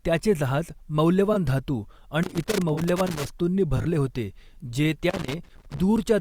त्याचे जहाज मौल्यवान धातू आणि इतर मौल्यवान वस्तूंनी भरले होते जे त्याने दूरच्या